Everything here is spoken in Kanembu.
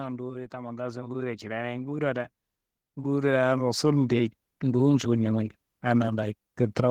nangando nduwu ye kamma ngaaso nguria cirayinaye, nguria daa. Nguria awo Rosulundeyi ngowun cudina nangando adi nangando kitirawu